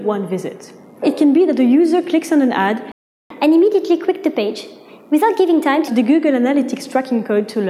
one visit. It can be that the user clicks on an ad and immediately quits the page without giving time to the Google Analytics tracking code to